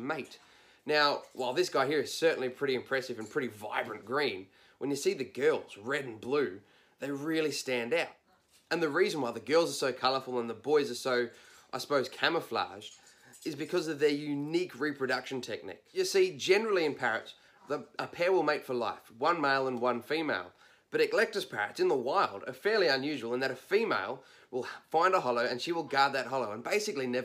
mate. Now, while this guy here is certainly pretty impressive and pretty vibrant green, when you see the girls, red and blue, they really stand out. And the reason why the girls are so colourful and the boys are so, I suppose, camouflaged is because of their unique reproduction technique. You see, generally in parrots, the, a pair will mate for life, one male and one female. But Eclectus parrots in the wild are fairly unusual in that a female will find a hollow and she will guard that hollow and basically never